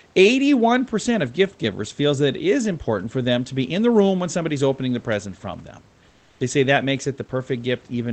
81% of gift givers feels that it is important for them to be in the room when somebody's opening the present from them. They say that makes it the perfect gift even